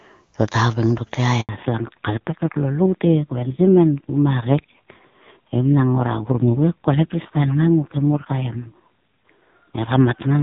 to thaveng dok te, ai a slang ka ipek to tlo lout e, ko enkim enku ma rek. He mnang ngora ngaigu ko pis kainngang he mur kaem. Ngira mat ngang